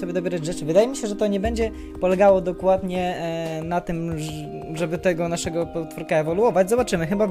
sobie dobierać rzeczy. Wydaje mi się, że to nie będzie polegało dokładnie e, na tym, żeby tego naszego potwórka ewoluować. Zobaczymy, chyba